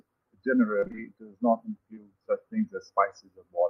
generally does not include such things as spices and water.